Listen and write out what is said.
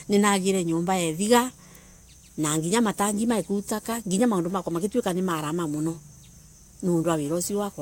ninagire nyomba ya ithiga na nginya Matangi maguku taka na nginya maundu makwa magwituika nimaalama muno